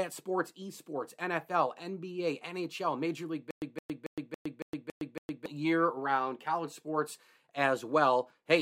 sports, esports, NFL, NBA, NHL, Major League year round, college sports as well. Hey,